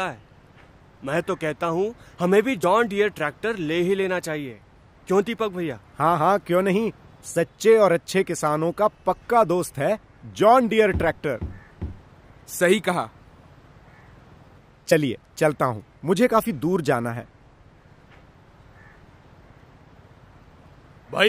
है मैं तो कहता हूँ हमें भी जॉन डियर ट्रैक्टर ले ही लेना चाहिए क्यों दीपक भैया हाँ हाँ क्यों नहीं सच्चे और अच्छे किसानों का पक्का दोस्त है जॉन डियर ट्रैक्टर सही कहा चलिए चलता हूं मुझे काफी दूर जाना है भाई